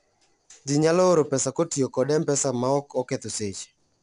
ji nyalo oro pesa kotiyo kod m-pesa maok oketho seche